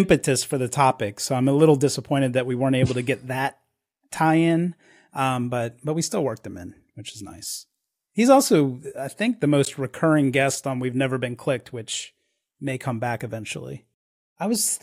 impetus for the topic, so I'm a little disappointed that we weren't able to get that tie-in. Um, but but we still worked him in, which is nice. He's also, I think, the most recurring guest on We've Never Been Clicked, which may come back eventually. I was